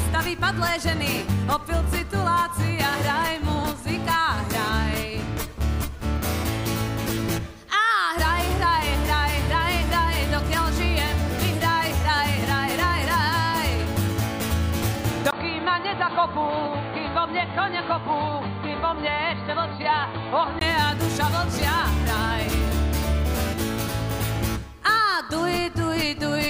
prístavy padlé ženy, opilci tuláci a hraj, muzika hraj. Kým ma nezakopú, kým vo mne konia kopú, mne ešte vlčia, ohne a duša vlčia raj. A duj, duj, duj,